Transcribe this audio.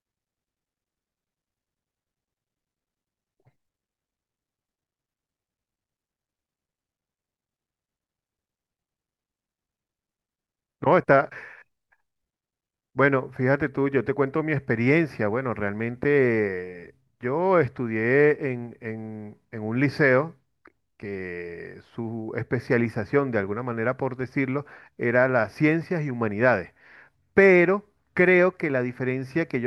No, está, bueno, fíjate tú, yo te cuento mi experiencia. Bueno, realmente eh, yo estudié en, en, en un liceo que su especialización, de alguna manera por decirlo, era las ciencias y humanidades. Pero creo que la diferencia que